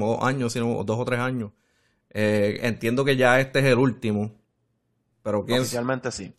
dos años, sino dos o tres años. entiendo que ya este es el último. Pero ¿quién? Oficialmente sí.